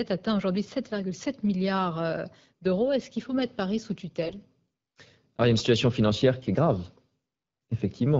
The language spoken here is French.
atteint aujourd'hui 7,7 milliards d'euros. Est-ce qu'il faut mettre Paris sous tutelle Alors, il y a une situation financière qui est grave, effectivement,